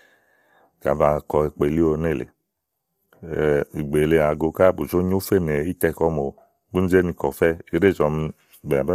kà ba kɔ ekpeliówo nélèe ìgbè le waa go bù zó nyo úfènè ítɛ kɔmò bùni zé nì kè ɔfɛ́ ìí ɖezè ɔmi bìà